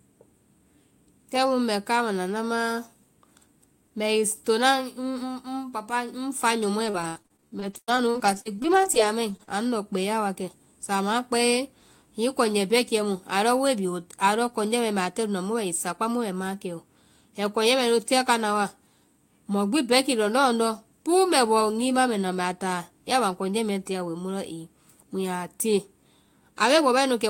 tai mu ŋbɛ kaama na nama, mbɛ wi tona ŋ fa nyɔmɔɛ báa, mbɛ tonaã nu, kase gbi ma ti a mai, a ŋ lɔ kpɛɛa wa kɛ, samaã a kpɛɛ hiŋi kɔnyɛ bɛkɛ mu a lɔ woe bi, a lɔ kɔnyɛ mɛɛ mbɛ a tɛluŋ na. mu bɛ wi sakpá mu bɛ maãkɛ lɔ, ai kɔnyɛ mɛnu tɛka wa mɔ gbi bɛki lɔndɔ́ lɔndɔ́, púu mbɛ bɛ giima mbɛ na, mbɛ a táa i baŋ kɔnyɛ mɛɛ tea woe mu lɔ ee. Mu ya té, a bɔ bɛɛ nu kɛ